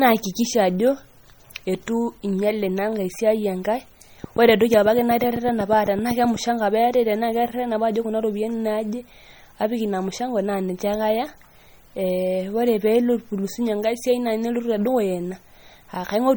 naakikisha ajo eitu iinyal inankae siai enkae, ore entoki apake naterrerrena pa tenaa kemushanko apa eetae pa tenaa aterrerrene apa ake ajo kuna ropiyaiani naaje apik inamushanko, na niache ake aya, eh ore petulusunye enkae siai nai tenelotu tedukuya ina, ah kaing'oru